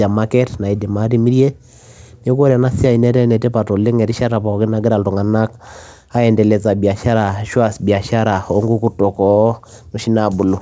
market neeku etaa ena siai enetipat erishata pookin naagira ilntunganak andeleza biashara ooo ngurkurtok nabulu